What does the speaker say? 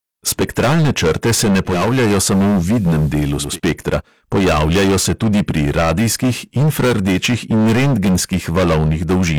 Spektralne črte se ne pojavljajo samo v vidnem delu spektra, pojavljajo se tudi pri radijskih, infrardečih in rentgenskih valovnih